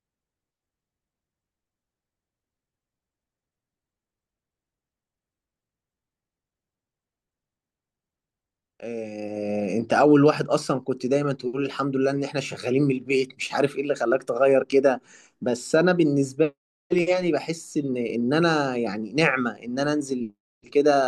آه، انت اول واحد اصلا كنت دايما تقول الحمد لله ان احنا شغالين من البيت مش عارف ايه اللي خلاك تغير كده بس انا بالنسبه لي يعني بحس ان ان انا يعني نعمه ان انا انزل كده